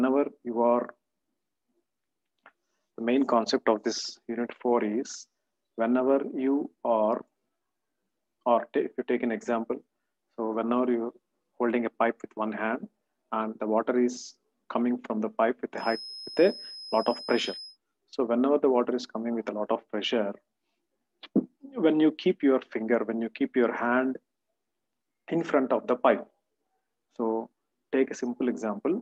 whenever you are the main concept of this unit 4 is whenever you are or if you take an example so whenever you're holding a pipe with one hand and the water is coming from the pipe with a, high, with a lot of pressure so whenever the water is coming with a lot of pressure when you keep your finger when you keep your hand in front of the pipe. So take a simple example.